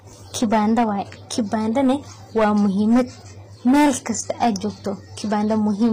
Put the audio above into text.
Kibanda waye, kibanda ne wa muhimad , mel kasta ad jogto kibanda muhim